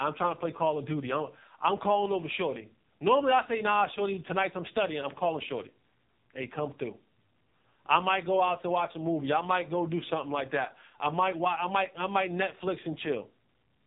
I'm trying to play Call of Duty. I'm, I'm calling over Shorty. Normally I say, nah, Shorty, tonight I'm studying. I'm calling Shorty. Hey, come through. I might go out to watch a movie. I might go do something like that. I might watch, I might I might Netflix and chill.